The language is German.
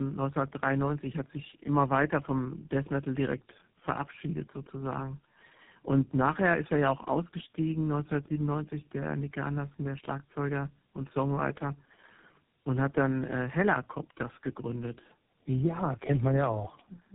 1993, hat sich immer weiter vom Death Metal direkt verabschiedet sozusagen. Und nachher ist er ja auch ausgestiegen, 1997, der Nicke Andersen, der Schlagzeuger, und Songwriter und hat dann äh, Hellacopters gegründet. Ja, kennt man ja auch.